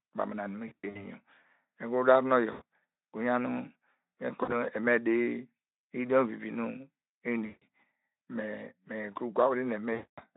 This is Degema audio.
bana nu mi kie eni muger ukunu dar nu oyor okuru yon nu ekuru eva me di idiom vivi nu eni me ekuru gwa vren wa eva me